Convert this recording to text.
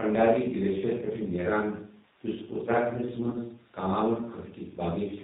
Pindari glacier پٮ۪ٹھٕہ نیران، یُس اٗتراکھنڈس منٛز کٗماؤں خٕطہٕ کِس باگیشور